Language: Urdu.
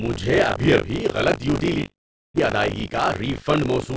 مجھے ابھی ابھی غلط یوٹیلیٹی کی ادائیگی کا ری فنڈ موصول